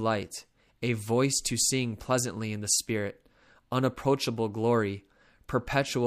light, a voice to sing pleasantly in the Spirit, unapproachable glory, perpetual